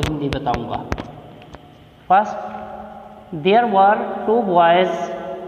हिंदी बताऊंगा first there were two boys